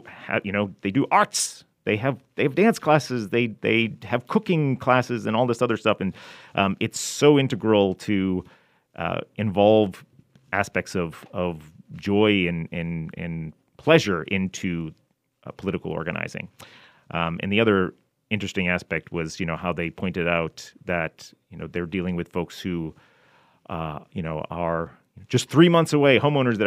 you know, they do arts. They have they have dance classes. They they have cooking classes and all this other stuff. And um, it's so integral to uh, involve aspects of of joy and and, and pleasure into uh, political organizing. Um, and the other interesting aspect was, you know, how they pointed out that you know they're dealing with folks who uh, you know, are just three months away, homeowners that